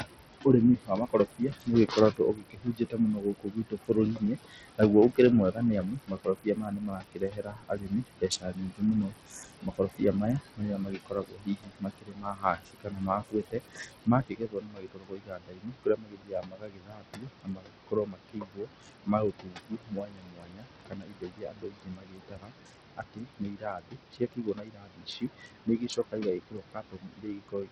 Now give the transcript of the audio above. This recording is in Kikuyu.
Ũrĩmi wa makorobia nĩ ũgĩkoretwo ũgĩkĩhũnjĩte mũno gũkũ gwĩtũ bũrũri-inĩ nagũo ũkĩrĩ mwega nĩamu makorobia maya nĩ marakĩrehera arĩmi mbeca nyingĩ mũno, makorobia maya marĩa magĩkoragwo hihi makĩrĩ ma Hash kana ma Fuete makĩgethwo nĩ magĩtwaragwo iganda-inĩ kũrĩa magĩthiaga magagĩthambio na magĩkorwo magĩkĩigwo na ũtungu mwanya mwanya kana indo iria aingĩ magĩtaga atĩ nĩ irathi, cia kĩigwo na irathi ici nĩ igĩcokaga igagĩkĩrwo katoni irĩa igĩgĩkoragwo